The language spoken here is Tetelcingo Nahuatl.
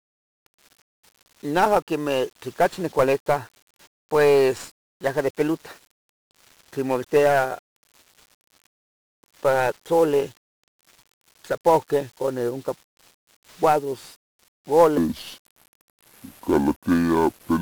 naja quemeh ocachi nicuilita pues yaja de pelota tlen mouiltia pan tlalih tlapohqueh ca neh oncan juegos, goles quicalaquia